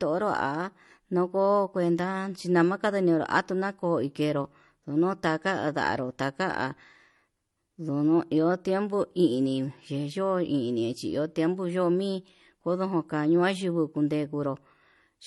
itonroa nuko kuenta chí ndamaka nikuen ti'ó akoo nao ikenró unuotaka ndanro ono taka ndono iho tiempo ini yeyo ini chi iho tiempo yo'o mii kondo kañon yuku undenguro